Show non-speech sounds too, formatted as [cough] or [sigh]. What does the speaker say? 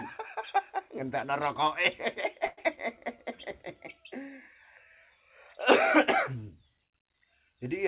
[laughs] Ngentekno rokoke. [coughs] Jadi